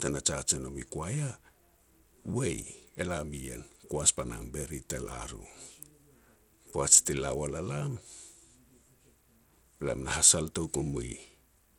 tena jaj e nomi u koya?" "Wai, elam ien." "Koas pan am be ri te laru." Poaj ti la wal a lam be lam na hasal touk o mui